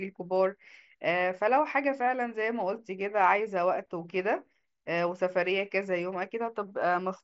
الكبار آه، فلو حاجه فعلا زي ما قلتي كده عايزه وقت وكده آه، وسفرية كذا يوم أكيد هتبقى